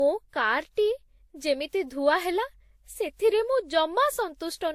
ମୋ କାର୍‌ଟି ଯେମିତି ଧୁଆ ହେଲା, ସେଥିରେ ମୁଁ ଜମା ସନ୍ତୁଷ୍ଟ